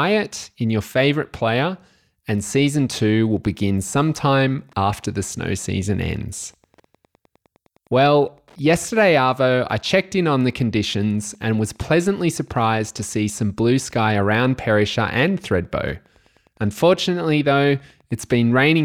Quiet in your favorite player, and Season 2 will begin sometime after the snow season ends. Well, yesterday, Arvo, I checked in on the conditions and was pleasantly surprised to see some blue sky around Perisher and Thredbo. Unfortunately, though, it's been raining